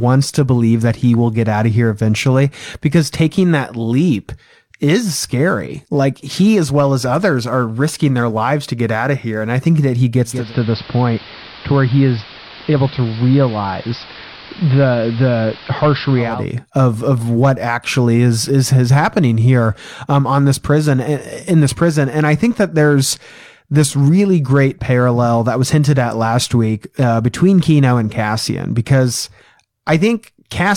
wants to believe that he will get out of here eventually because taking that leap is scary like he as well as others are risking their lives to get out of here and i think that he gets to this point to where he is able to realize the the harsh reality of of what actually is is is happening here um, on this prison in this prison, and I think that there's this really great parallel that was hinted at last week uh, between Kino and Cassian because I think